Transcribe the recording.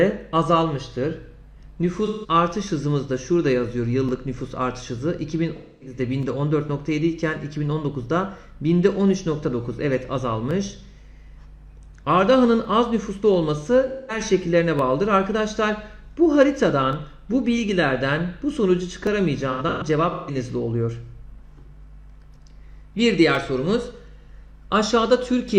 göre azalmıştır. Nüfus artış hızımız da şurada yazıyor yıllık nüfus artış hızı. 2018'de binde 14.7 iken 2019'da binde 13.9 evet azalmış. Ardahan'ın az nüfuslu olması şekillerine bağlıdır. Arkadaşlar bu haritadan, bu bilgilerden, bu sonucu çıkaramayacağımdan cevap Denizli oluyor. Bir diğer sorumuz. Aşağıda Türkiye'nin